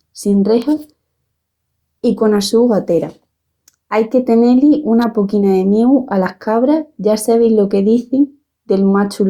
sin rejas i cona su gatera. Ai que tené-lis una poquina de mieu alas cabras, ya sabin lo que se dizi del Machu